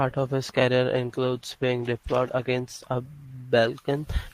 Part of his career includes being deployed against a Balkan